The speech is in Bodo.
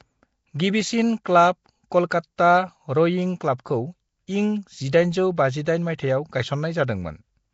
गिबिसिन क्लाब, कलकात्ता र'इं क्लाबखौ इं 1858 माइथायाव गायसन्नाय जादोंमोन।